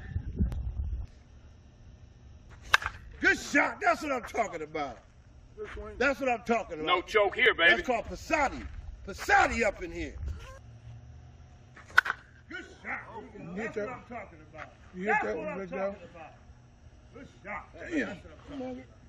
Good shot. That's what I'm talking about. That's what I'm talking about. No choke here, baby. That's called Pisani. Pisani up in here. Good shot. Oh, That's that. what I'm talking about. You That's that one, I'm Good shot. Damn. Damn.